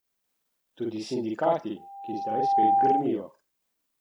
Tudi sindikati, ki zdaj spet grmijo.